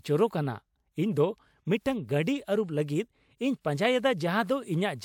ᱪᱚᱨᱚᱠ ᱟᱱᱟᱜ ᱾ ᱤᱧ ᱫᱚ ᱢᱤᱫᱴᱟᱝ ᱜᱟᱹᱰᱤ ᱟᱹᱨᱩᱵ ᱞᱟᱹᱜᱤᱫ ᱤᱧ ᱯᱟᱸᱡᱟᱭᱮᱫᱟ ᱡᱟᱦᱟ ᱫᱚ ᱤᱧᱟᱜ